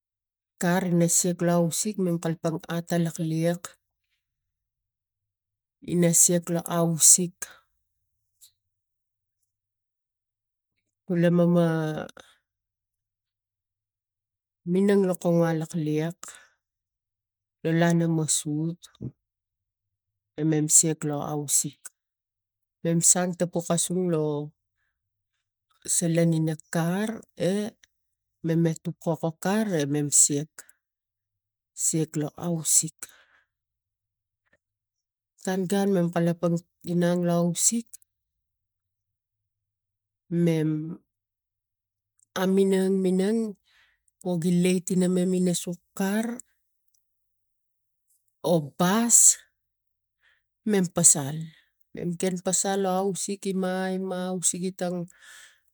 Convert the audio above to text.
kar no siak lo ausik mem kalapang in kalapang ata lakliak ina siak lo ausik kula mam ma minang lo kowana lak liak lo lana mosut mem siak lo ausik mem sang to pokasu lo salan ta kar e me me tuko ko kar e mem siak lo ausik matan gun mam kalapang inang lo ausik mem aminang inang po gi lait ina man sok kas o bus mem pasal mem pasal lo ausik gima gima